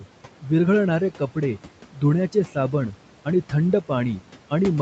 विरघळणारे कपडे धुण्याचे साबण आणि थंड पाणी आणि